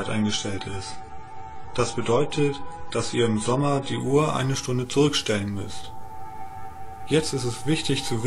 eingestellt ist. Das bedeutet, dass ihr im Sommer die Uhr eine Stunde zurückstellen müsst. Jetzt ist es wichtig zu